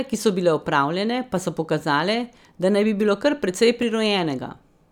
ki so bile opravljene, pa so pokazale, da naj bi bilo kar precej prirojenega.